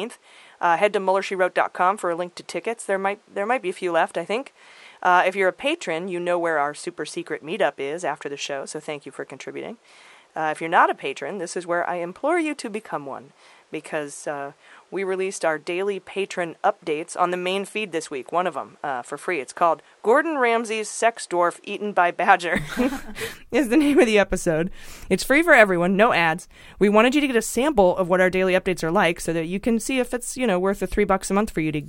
Uh, head to MuellerSheWrote.com for a link to tickets. There might there might be a few left, I think. Uh, if you're a patron, you know where our super secret meetup is after the show, so thank you for contributing. Uh, if you're not a patron, this is where I implore you to become one because uh, we released our daily patron updates on the main feed this week, one of them uh, for free. It's called Gordon Ramsay's Sex Dwarf Eaten by Badger, is the name of the episode. It's free for everyone, no ads. We wanted you to get a sample of what our daily updates are like so that you can see if it's, you know, worth the three bucks a month for you to